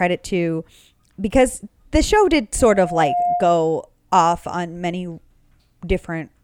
credit to because the show did sort of like go off on many different